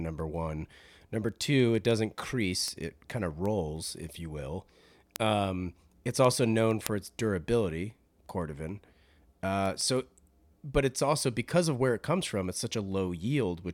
number one. Number two, it doesn't crease; it kind of rolls, if you will. Um, it's also known for its durability, cordovan. Uh, so, but it's also because of where it comes from. It's such a low yield, which